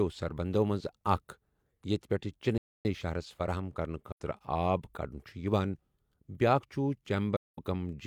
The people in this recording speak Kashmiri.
سربندو منٛزٕ اَکھ ییٚتہِ پیٚٹھٕ چِنیی شَہرس فَراہم کرنہٕ خٲطرٕ آب کڑنہٕ چُھ یِوان بیٛاکھ چُھ چیمبَرمبَکم